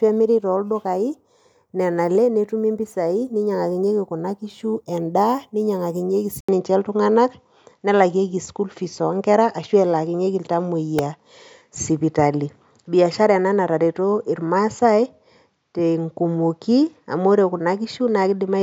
emiri toldukai nena ale netumi impisai ninyiang'akinyieki kuna kishu endaa ninyaing'akinyie sininche iltung'anak nelakieki school fees ashu elaakinyieki iltamuoyia sipitali, biashara ena natareto irmaasai tenkumooi amu ore kuna kishu naa kiidim